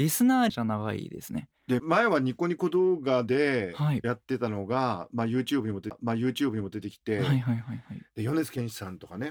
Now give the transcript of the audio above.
リスナーちゃ長いですね。で、前はニコニコ動画でやってたのが、はい、まあ YouTube にも出てきて、はいはいはいはい。で、米津玄師さんとかね、